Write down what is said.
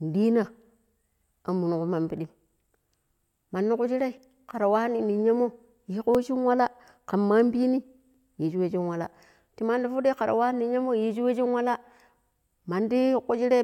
ɗina a munu kumam ɓiɗim. mani ku shirai kar wani ninyamo yigo wai shin wall kan maan pɓini yigi wai shin walla ti madi pidimo karwa niyanmo yi shi wai shin walla mandi ku shirai